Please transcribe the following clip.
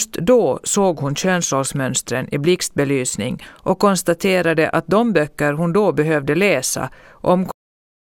då såg hon könsrollsmönstren i blixtbelysning och konstaterade att de böcker hon då behövde läsa om